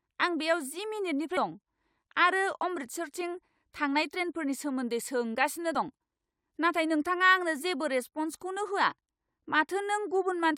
आं बेयाव जि मिनिटनिफ्राय दं आरो अमृतसरथिं थांनाय ट्रेनफोरनि सोमोन्दै सोंगासिनो दं, नाथाय नोंथाङा आंनो जेबो रेसप'न्सखौनो होआ। माथो नों गुबुन